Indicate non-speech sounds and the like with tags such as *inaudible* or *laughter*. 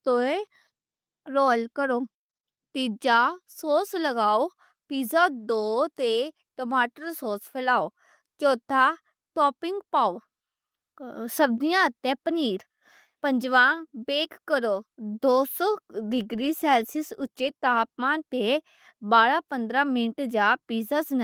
توے رول کرو۔ تیجا، سوس لاؤ، پیزا تے ٹماٹر سوس پھیلاو۔ چوتھا، ٹاپنگ پاؤ، *hesitation* سبزیاں اتے پنیر۔ پنجواں، بیک کرو دو سو ڈگری سیلسیئس اُتے، یا جدوں پیزا